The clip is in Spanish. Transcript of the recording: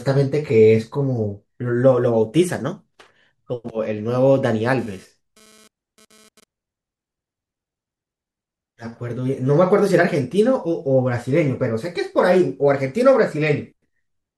supuestamente que es como lo, lo bautizan, ¿no? Como el nuevo Dani Alves. Me acuerdo bien- No me acuerdo si era argentino o, o brasileño, pero sé que es por ahí, o argentino o brasileño.